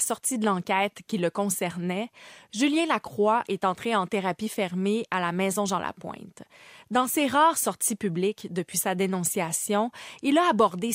sortie de l'enquête qui le concernait, Julien Lacroix est entré en thérapie fermée à la maison Jean Lapointe. Dans ses rares sorties publiques depuis sa dénonciation, il a abordé